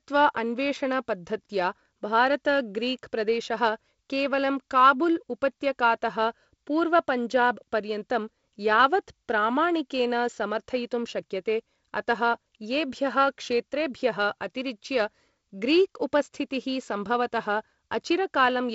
अन्वेषण पद्धत्या भारत ग्रीक् प्रदेशः केवलं काबुल् उपत्यकातः पूर्वपञ्जाब् पर्यन्तं यावत् प्रामाणिकेन समर्थयितुं शक्यते, अतः एभ्यः क्षेत्रेभ्यः अतिरिच्य ग्रीक् उपस्थितिः सम्भवतः अचिरकालं